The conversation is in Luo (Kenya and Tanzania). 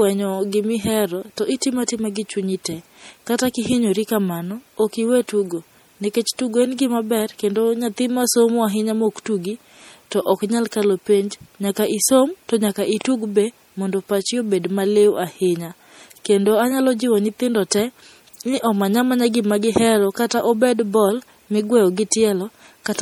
isefuenyo gima ihero to itimo atima gi chunyi te. Kata ka ihinyori kamano .ok iwe tugo nikech tugo en gima ber kendo nyathi masomo ahinya maok tugi to ok nyal kalo penj nyaka isom to nyaka itug be mondo paachi obed maliw ahinya. Kendo anyalo jiwo nyithindo tee ni omany amanya gima gihero kata obed ball migweyo gitielo kata